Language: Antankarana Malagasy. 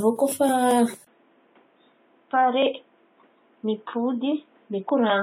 koa fa pare mipody mikoran̈a